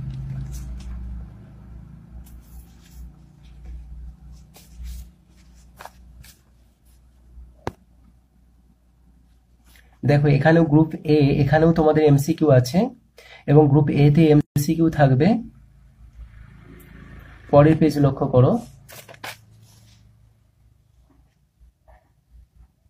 দেখো এখানেও গ্রুপ এ এখানেও তোমাদের এমসিকিউ আছে এবং গ্রুপ এ তে এমসিকিউ থাকবে পরের পেজ লক্ষ্য করো